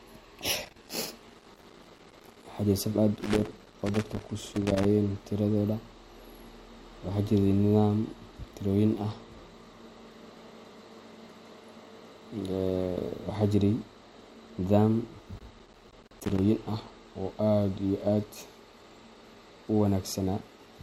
u dheer oo dadku ku sugayeen tiradooda. Waxaa jiray nidaam tirooyin ah oo aad iyo aad u wanagsana